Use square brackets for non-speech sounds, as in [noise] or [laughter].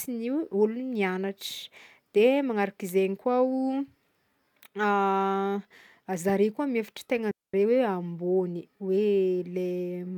sy gny o olo nianatra de magnaraka izegny koa o [noise] [hesitation] zare koa mihevitry tegnanjare hoe ambôny hoe lay